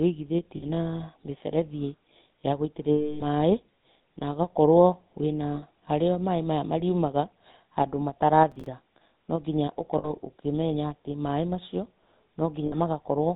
nĩwĩigithĩtie na mĩberethi ya gũitĩrĩria maĩ, na ũgakorwo wĩna harĩa maĩ maya marĩumaga, handũ matarathira. No nginya ũkorwo ũkĩmenya atĩ maĩ macio no nginya magakorwo